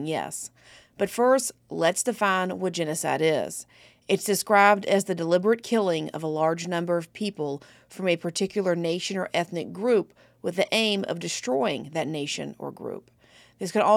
yes. But first, let's define what genocide is. It's described as the deliberate killing of a large number of people from a particular nation or ethnic group with the aim of destroying that nation or group. This could